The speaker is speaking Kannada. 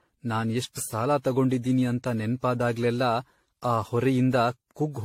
ನಾನ್ ಎಷ್ಟ್ ಸಾಲ ತಗೊಂಡಿದ್ದೀನಿ ಅಂತ ನೆನ್ಪಾದಾಗ್ಲೆಲ್ಲ ಆ ಹೊರೆಯಿಂದ ಕುಗ್ಗ್